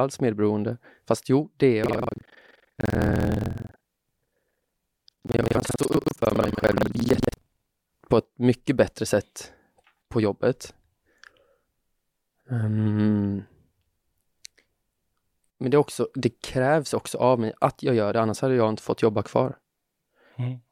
alls medberoende. Fast jo, det är jag. Uh, men jag kan stå upp för mig själv på ett mycket bättre sätt på jobbet. Um, men det, också, det krävs också av mig att jag gör det, annars hade jag inte fått jobba kvar. Mm.